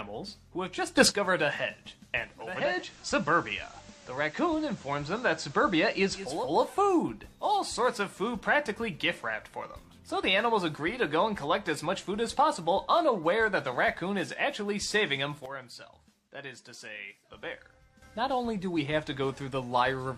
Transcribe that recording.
animals who have just discovered a hedge, and over the hedge, suburbia. The raccoon informs them that suburbia is full of food! All sorts of food practically gift wrapped for them. So the animals agree to go and collect as much food as possible, unaware that the raccoon is actually saving them for himself. That is to say, the bear. Not only do we have to go through the liar